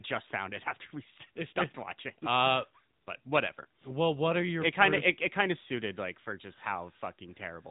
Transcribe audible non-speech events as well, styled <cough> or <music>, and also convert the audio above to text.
just found it <laughs> after we <laughs> stopped watching. Uh, but whatever. Well, what are your? It kind of first... it, it kind of suited like for just how fucking terrible